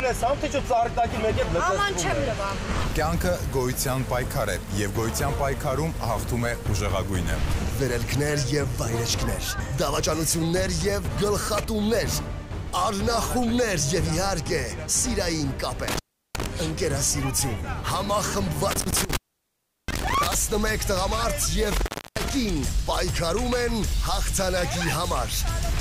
լես, ամ թե չէ ծառտակի մեկ հետ լսես։ Աման չեմ լվամ։ Կյանքը գոյության պայքար է, եւ գոյության պայքարում հաղթում է ուժեղագույնը։ Վերելքներ եւ վայրեջքներ, դավաճանություններ եւ գլխատուններ արնախումներ եւ իհարկե սիրային կապեր, ընկերասիրություն, համախմբվածություն։ 11 տղամարդ եւ կին պայքարում են հաղթանակի համար։